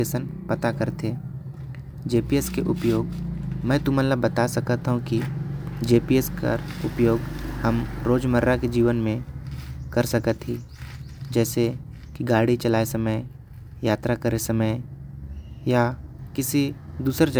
लुकेशन पता करते जीपीएस के उपयोग मै तुमान ल बता सकत। हो कि जीपीएस के उपयोग रोज मर्रा के जीवन में कर सकत ही गाड़ी चलाए। समय यात्रा करत समय या किसी दुसर